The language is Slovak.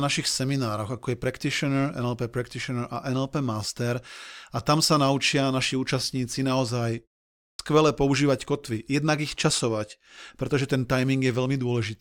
našich seminároch, ako je Practitioner, NLP Practitioner a NLP Master. A tam sa naučia naši účastníci naozaj skvele používať kotvy, jednak ich časovať, pretože ten timing je veľmi dôležitý,